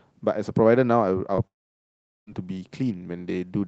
but as a provider now I will I will to be clean when they do